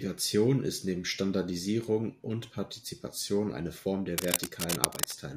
Delegation ist neben Standardisierung und Partizipation eine Form der vertikalen Arbeitsteilung.